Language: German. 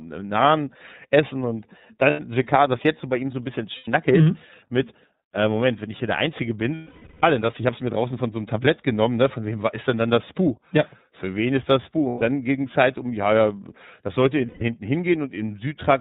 Nahen essen und dann Jacquard, das jetzt so bei ihm so ein bisschen schnackelt mhm. mit äh, Moment, wenn ich hier der Einzige bin, war denn das? Ich habe es mir draußen von so einem Tablett genommen, ne? Von wem war, ist denn dann das Spoo? Ja für wen ist das Buch? dann ging es halt um, ja, ja, das sollte hinten hingehen und im Südtrakt